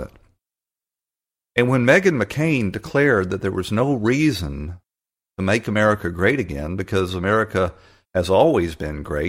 And when Meghan McCain declared that there was no reason to make America great again because America has always been great,